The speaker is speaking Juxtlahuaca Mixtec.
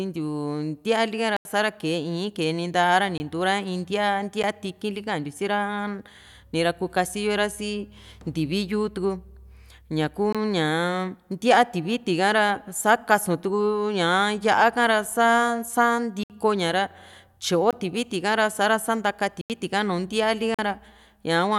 ntíaa li´ha sa´ra kee ii´n keni nta a´ra ni ntuura in ntíaa ntíaa tiki´nli kantiu sira nira kuu kasiyo ra si ntivi yuu tuku ñaku ñaa ntiaa tiviti ha´ra sa kasuu ñaa yá´a ra sa santikoña ra tyo tivitika ra sa´ra santaka tiviti ka nùù ntíaa li kara ñaahua